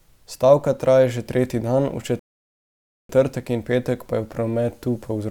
Stavka traja že tretji dan, v četrtek in petek pa je v prometu